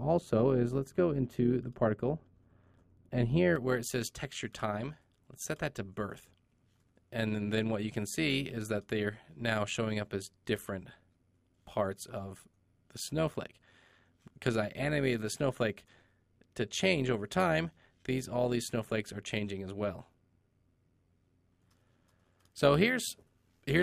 also is let's go into the particle and here where it says texture time, let's set that to birth. And then what you can see is that they're now showing up as different parts of the snowflake. Because I animated the snowflake to change over time, these all these snowflakes are changing as well. So here's here's